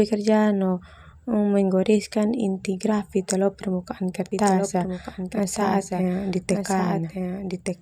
bekerja no menggoreskan inti gratif lo permukaan kertas hesitation saat ditekan.